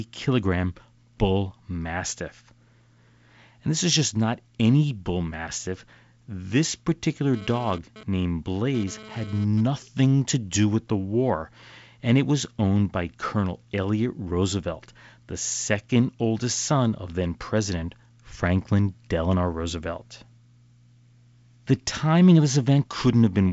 kilogram bull mastiff. And this is just not any bull mastiff. This particular dog named Blaze had nothing to do with the war, and it was owned by Colonel Elliott Roosevelt, the second oldest son of then President Franklin Delano Roosevelt. The timing of this event couldn't have been